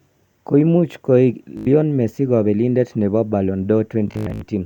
Koimuch koik Lionel Messi kobelindet nebo Ballon d'Or 2019.